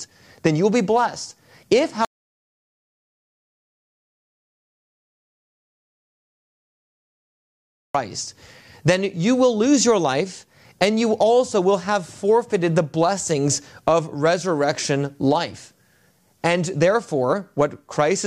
then you'll be blessed. If, Christ, then you will lose your life and you also will have forfeited the blessings of resurrection life. And therefore, what Christ